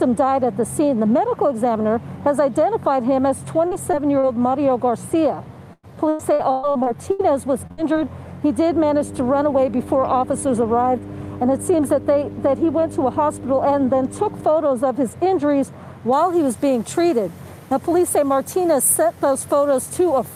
died at the scene. The medical examiner has identified him as 27 year old Mario Garcia. Police say although Martinez was injured, he did manage to run away before officers arrived. And it seems that, they, that he went to a hospital and then took photos of his injuries while he was being treated. Now, police say Martinez sent those photos to a friend,